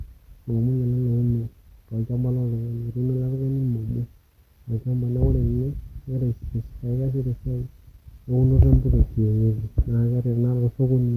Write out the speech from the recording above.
oshi naaun tolchamba loltungani. Iyasita esia eunoto empuka ekienyeji niaku ore enaa tosokoni